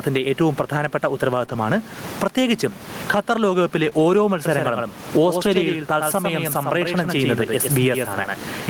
ഏറ്റവും പ്രധാനപ്പെട്ട ഉത്തരവാദിത്തമാണ് പ്രത്യേകിച്ചും ഖത്തർ ലോകകപ്പിലെ ഓരോ മത്സരങ്ങളും ഓസ്ട്രേലിയയിൽ തത്സമയം സംപ്രേഷണം ചെയ്യുന്നത് എസ് ബി എസ് ആണ് എസ് ബി